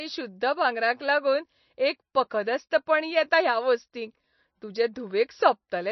शुद्ध भांगराक लागून एक पखदस्तपण येता ह्या वस्तींक. तुजे धुवेक सोबतले